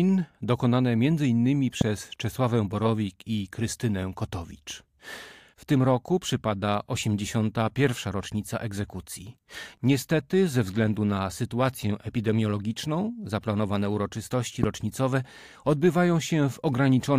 dokonane m.in. przez Czesławę Borowik i Krystynę Kotowicz. W tym roku przypada 81. rocznica egzekucji. Niestety, ze względu na sytuację epidemiologiczną, zaplanowane uroczystości rocznicowe odbywają się w ograniczonym